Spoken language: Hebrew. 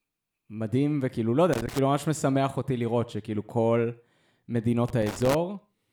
מדהים, וכאילו, לא יודע, זה כאילו ממש משמח אותי לראות שכאילו כל מדינות האזור,